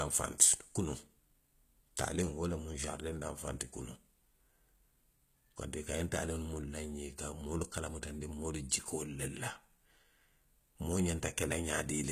danfaŋ ti kunu. taaliŋo, wo lemu sarideŋ danfaŋ ti kunuŋ. Koni i ka ňiŋ taaliŋolu munnu laa, nňe, i ka moolu kalamutandi moolu jikoolu le la moo ňanta ke la ňaadii le,